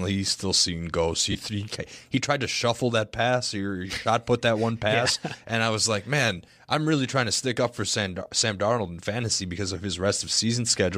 he's still seeing ghosts. He three he tried to shuffle that pass. He shot put that one pass, yeah. and I was like, man, I'm really trying to stick up for Sam Sam Darnold in fantasy because of his rest of season schedule